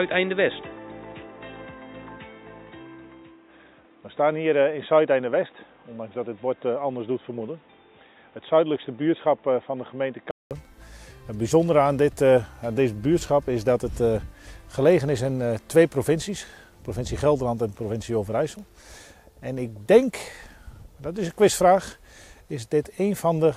Zuideinde West. We staan hier eh, in Zuideinde West, ondanks dat dit bord eh, anders doet vermoeden. Het zuidelijkste buurtschap eh, van de gemeente Kampen. Het bijzondere aan, dit, aan deze buurtschap is dat het gelegen is in twee provincies. Provincie Gelderland en provincie Overijssel. En ik denk, dat is een quizvraag, is dit een van de